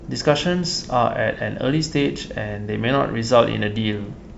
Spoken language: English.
discussions are at an early stage and they may not result in a deal